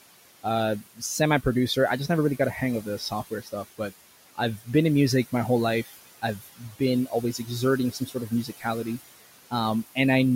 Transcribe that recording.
uh, semi producer. I just never really got a hang of the software stuff, but I've been in music my whole life. I've been always exerting some sort of musicality. Um, and I